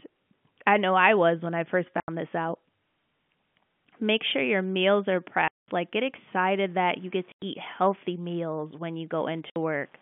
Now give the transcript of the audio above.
I know I was when I first found this out. Make sure your meals are prepped. Like, get excited that you get to eat healthy meals when you go into work.